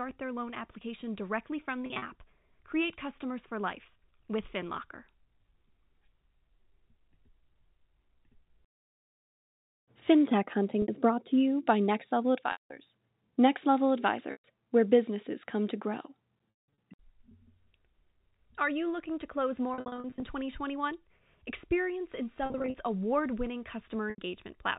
start their loan application directly from the app. Create customers for life with FinLocker. FinTech Hunting is brought to you by Next Level Advisors. Next Level Advisors, where businesses come to grow. Are you looking to close more loans in 2021? Experience Incelerate's award winning customer engagement